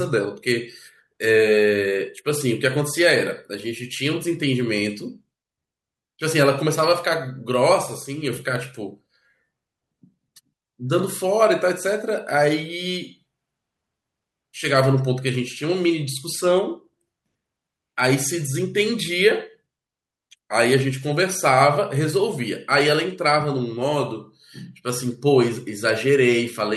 dela, porque, é, tipo assim, o que acontecia era, a gente tinha um desentendimento, tipo assim, ela começava a ficar grossa, assim, eu ficar, tipo, dando fora e tal, etc. Aí chegava no ponto que a gente tinha uma mini discussão, aí se desentendia, aí a gente conversava, resolvia. Aí ela entrava num modo Tipo assim, pô, ex- exagerei, falei